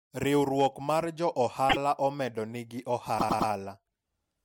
riwruok mar jo ohala omedo nigi ohala